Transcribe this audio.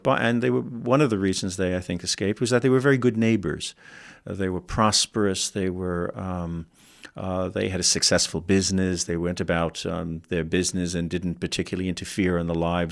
by, and they were one of the reasons they, I think, escaped was that they were very good neighbors. Uh, they were prosperous. They were. Um, uh, they had a successful business. They went about um, their business and didn't particularly interfere in the lives